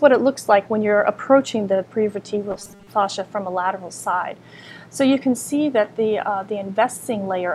what it looks like when you're approaching the prevertebral fascia from a lateral side. So you can see that the, uh, the investing layer